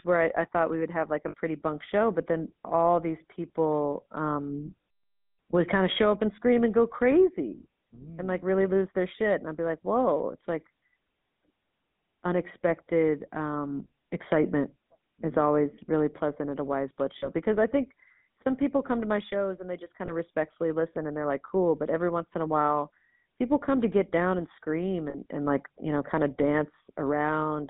where I, I thought we would have like a pretty bunk show but then all these people um, would kind of show up and scream and go crazy mm. and like mm. really lose their shit and i'd be like whoa it's like unexpected um, excitement mm-hmm. is always really pleasant at a Weyes Blood show because I think some people come to my shows and they just kind of respectfully listen and they're like, cool. But every once in a while, people come to get down and scream and, and like, you know, kind of dance around.